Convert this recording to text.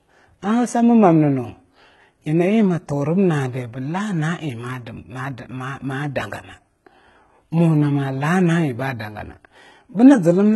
ar hausammuno! nyina mimturb nadi bla na'aeing ma-ma-ma dangana, mo nama'a la na'a eing badagana. Bna zlm